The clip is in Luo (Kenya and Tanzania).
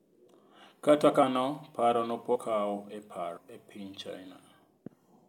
Kata kamano, parono pok okaw e paro e piny China.